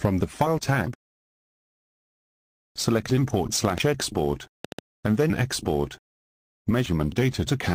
from the File tab, select Import slash Export, and then Export measurement data to